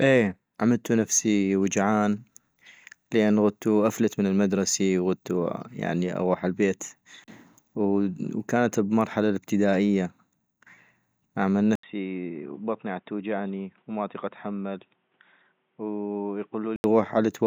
اي عملتو نفسي وجان ، لان غدتو افلت من المدرسي وغدتو يعني اغوح عالبيت - وكانت بمرحلة الابتدائية - اعمل نفسي بطني عتوجعني وما اطيق أتحمل ويقلولي غوح